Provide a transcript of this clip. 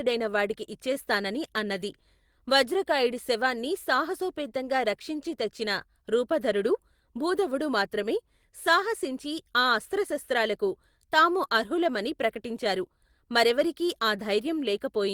వాడికి ఇచ్చేస్తానని అన్నది. వజ్రకాయుడి శవాన్ని సాహసోపేతంగా రక్షించి తెచ్చిన రూపధరుడూ, భూధవుడూ మాత్రమే సాహసించి ఆ అస్త్రశస్త్రాలకు తాము అర్హులమని ప్రకటించారు. మరేవరికీ ఆ ధైర్యం లేకపోయింది.